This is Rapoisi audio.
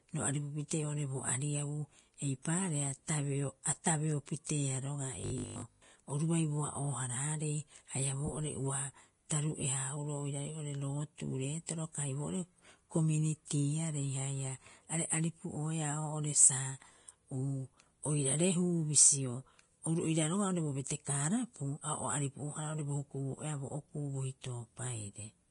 ro aripupitee roo'ore bo ariabuu eipaareha a tabeopitee roga'a ii'oo oru bai boa'oo- haraarei haia boo'ore ua taruu'e- haahuroo oiraarei oo'ore lotuu reetoro kai boo'ore kominitiarei haia. Are aeipu'oea o saa oirarehuu bisio oru oira roga'a bo betekaarapiu a o aripu- haaboroo bo hukubuu'oea bo okuu boitoopaire.